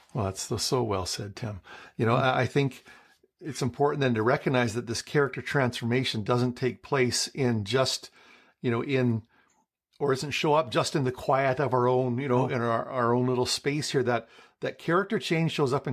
Well, that's so well said, Tim. You know, I think it's important then to recognize that this character transformation doesn't take place in just, you know, in or doesn't show up just in the quiet of our own, you know, oh. in our, our own little space here. That that character change shows up in